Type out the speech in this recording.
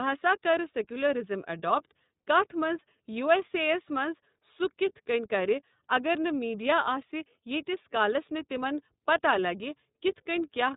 بہٕ ہسا کرٕ سٮ۪کولرزم اٮ۪ڈاپٹ کتھ منٛز یوٗ اٮ۪س اے یس منٛز سُہ کِتھ کٔنۍ کرِ اگر نہٕ میٖڈیا آسہِ یٖتس کالس نہٕ تٔمِس پتہ لگہِ کِتھ کٔنۍ کیٛاہ